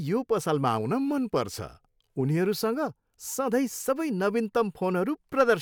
यो पसलमा आउन मन पर्छ। उनीहरूसँग सधैँ सबै नवीनतम फोनहरू